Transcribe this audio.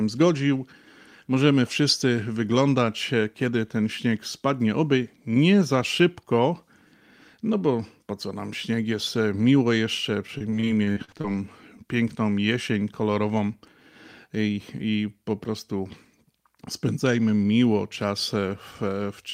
tym zgodził. Możemy wszyscy wyglądać, e, kiedy ten śnieg spadnie, oby nie za szybko, no bo po co nam śnieg? Jest e, miło jeszcze, przyjmijmy tą piękną jesień kolorową i, i po prostu spędzajmy miło czas e, e, w, w,